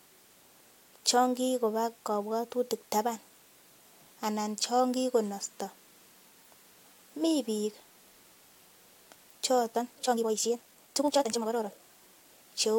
chon kigoba kobwatutik taban anan chon kigonosto mi biik choton cho n kiboiisien tuguk choto chemokororon cheu